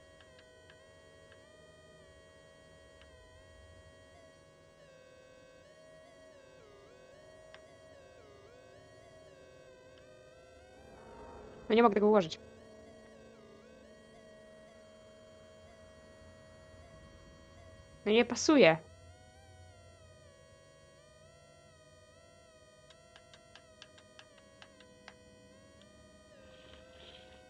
No nie mogę tego ułożyć. To nie pasuje.